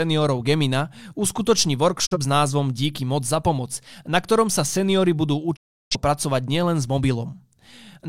seniorov Gemina uskutoční workshop s názvom Díky moc za pomoc, na ktorom sa seniory budú učiť, pracovať nielen s mobilom.